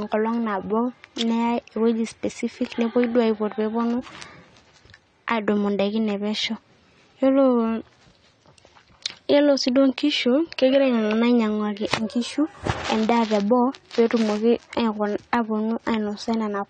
enkolong' nabo, neyai ewueji specific ,nepoi duo aipot peponu adumu idaikin epesho. Yiolo yiolo si duo nkishu, kegira ainyang'aki nkishu endaa teboo, petumoki aponu ainosa nena